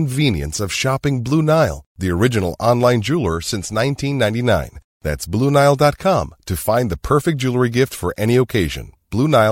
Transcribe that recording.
convenience of shopping Blue Nile, the original online jeweler since 1999. That's BlueNile.com to find the perfect jewelry gift for any occasion.